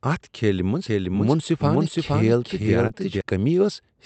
اتھ کھیلہ منٛز منصفانہٕ کھیل تہٕ دیانتٕچ کٔمی ٲس